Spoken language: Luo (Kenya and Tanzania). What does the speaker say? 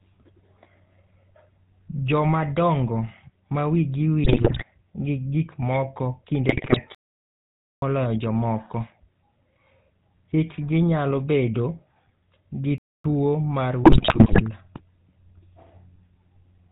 Jomadongo ma wigi wil gi gik moko kinde ka moloyo jomoko, hikgi nyalo bedo gi tuwo mar wichwil.